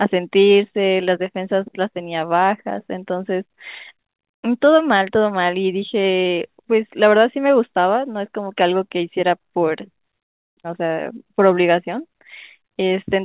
a sentirse, las defensas las tenía bajas, entonces, mm, todo mal, todo mal, y dije, pues la verdad sí me gustaba, no es como que algo que hiciera por, o sea, por obligación, este,